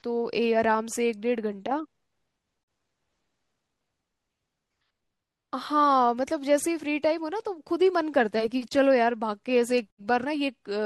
तो ए आराम से एक डेढ़ घंटा हाँ मतलब जैसे ही फ्री टाइम हो ना तो खुद ही मन करता है कि चलो यार भाग के ऐसे एक बार ना ये अ,